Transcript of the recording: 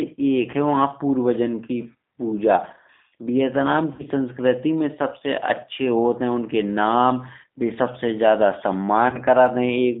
एक है पूर्वजों की पूजा। वियतनाम संस्कृति में सबसे अच्छे होते हैं उनके नाम और एक दूसरे का